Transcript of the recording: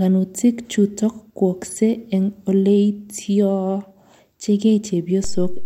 Panganutik chutok kwookse eng oleityochegei chepyosok